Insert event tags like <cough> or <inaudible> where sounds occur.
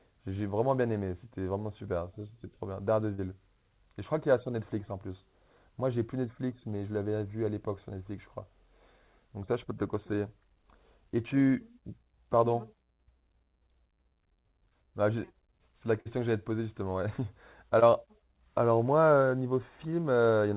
J'ai vraiment bien aimé, c'était vraiment super, ça, c'était trop bien. Daredevil. Et je crois qu'il y a sur Netflix en plus. Moi, j'ai plus Netflix, mais je l'avais vu à l'époque sur Netflix, je crois. Donc ça, je peux te le conseiller. Et tu... Pardon. Bah, j'ai- C'est la question que j'allais te poser justement, ouais. <laughs> Alors, alors moi, euh, niveau film, euh, il y en